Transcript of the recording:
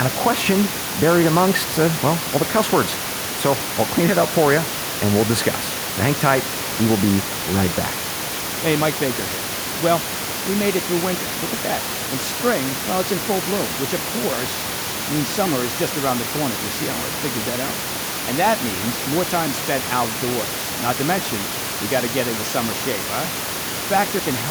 and a question buried amongst, uh, well, all the cuss words. So I'll clean it up for you and we'll discuss. So hang tight. We will be right back. Hey, Mike Baker here. Well, we made it through winter. Look at that. And spring, well, it's in full bloom, which of course means summer is just around the corner. You see how I figured that out? And that means more time spent outdoors. Not to mention, you got to get into summer shape, huh? Factor can